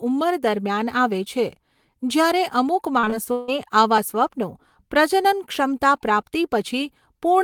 ઉંમર દરમિયાન આવે છે, જ્યારે અમુક માણસોને આવા સ્વપ્નો પ્રજનન ક્ષમતા પ્રાપ્તિ પછી પૂર્ણ